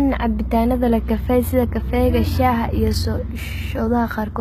cunin cabitaanada leh kafeyn sida kafeega, shaaha, iyo soodhaha qaarkood.